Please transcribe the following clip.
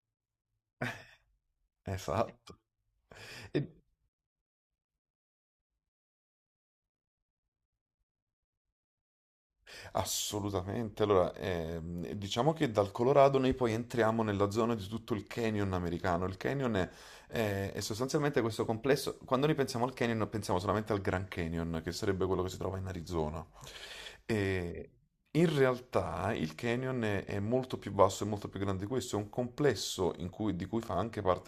Esatto. E Assolutamente. Allora, ehm, diciamo che dal Colorado noi poi entriamo nella zona di tutto il canyon americano. Il canyon è, è- è sostanzialmente questo complesso. Quando noi pensiamo al canyon, pensiamo solamente al Grand Canyon, che sarebbe quello che si trova in Arizona. E in realtà il canyon è, è molto più vasto e molto più grande di questo. È un complesso in cui- di cui fa anche parte